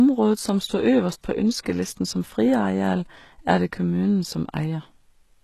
Området som sto øverst på ønskelisten som friareal, er det kommunen som eier.